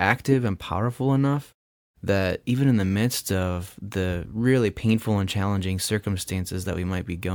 active and powerful enough that even in the midst of the really painful and challenging circumstances that we might be going